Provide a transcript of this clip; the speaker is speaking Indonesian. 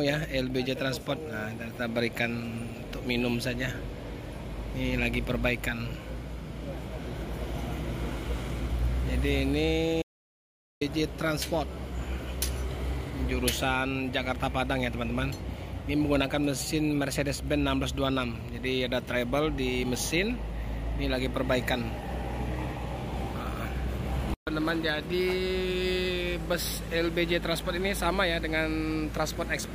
ya LBJ Transport. Nah kita berikan untuk minum saja. Ini lagi perbaikan. Jadi ini LBJ Transport jurusan Jakarta Padang ya teman-teman ini menggunakan mesin Mercedes-Benz 1626 jadi ada treble di mesin ini lagi perbaikan nah. teman-teman jadi bus LBJ Transport ini sama ya dengan Transport Express